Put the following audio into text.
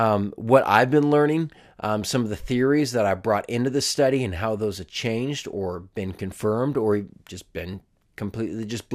um, what i've been learning um, some of the theories that i brought into the study and how those have changed or been confirmed or just been completely just